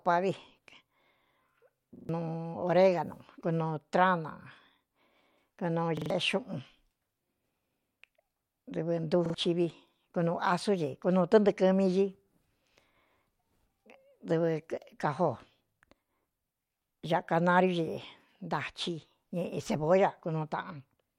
vi kunuu ōreganu kunuu trana kɨno eꞌ xí úꞌun ndɨvɨ ntuchɨ vi kunuu asú i kunūutɨ́ntɨ̄kɨ̄mi dɨvɨ kajó āꞌkanariú ñi ntachi ñɨꞌi cebolla kunu taꞌan